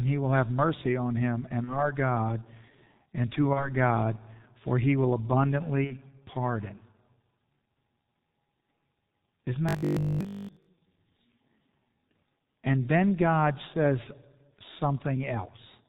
and he will have mercy on him and God, and to God, for he will abundantly pardon. Isn't that good news? And then God says something else.